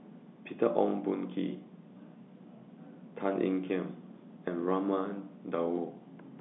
Peter Ong Boon Kwee Tan Ean Kiam and Raman Daud